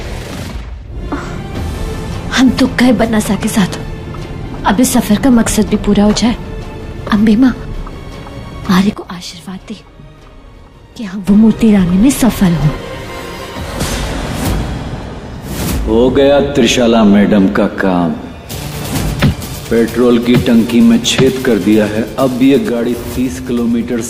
दुख है बनसा के साथ अब इस सफर का मकसद भी पूरा हो जाए अम्बे माँ आर्य को आशीर्वाद दी कि हम वो मूर्ति लाने में सफल हो हो गया त्रिशाला मैडम का काम पेट्रोल की टंकी में छेद कर दिया है अब ये गाड़ी तीस किलोमीटर